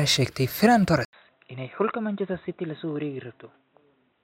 sheegtey Ferran Torres inay xulka Manchester City lasowarekirabto.